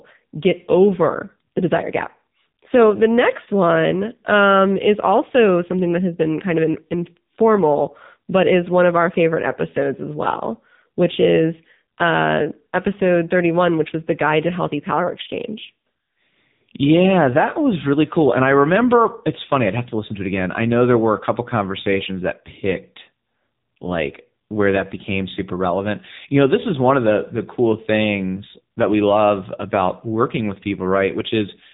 get over the desire gap. So the next one um, is also something that has been kind of in, informal, but is one of our favorite episodes as well, which is uh, episode 31, which was the guide to healthy power exchange. Yeah, that was really cool. And I remember, it's funny, I'd have to listen to it again. I know there were a couple conversations that picked like where that became super relevant. You know, this is one of the the cool things that we love about working with people, right? Which is